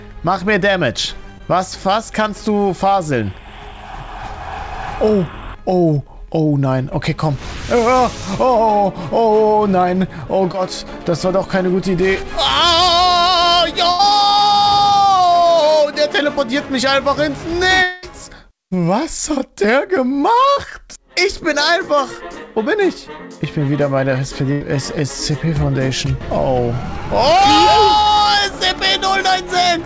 Mach mir Damage. Was, was kannst du faseln? Oh, oh, oh nein. Okay, komm. oh, oh, oh, oh, oh nein. Oh Gott, das war doch keine gute Idee. Ah! teleportiert mich einfach ins Nichts. Was hat der gemacht? Ich bin einfach... Wo bin ich? Ich bin wieder bei der SCP Foundation. Oh. Oh! SCP-096!